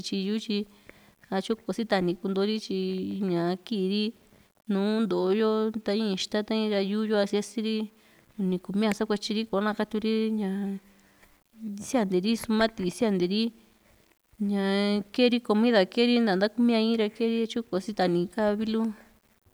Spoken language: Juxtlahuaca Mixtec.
tyi yu´u tyi satyo kò´o sita´ni konto ri tyi ña kiiri nùù nto´o yo ta in ixta in ra yu´u yu´u a siasiri ntitumia sakuatyi ri kona katiuri ña sianteri sumati sianteri ña ke´ri comida ke´ri nakumia in ra ke´ri tyu ko sitani ka vilu.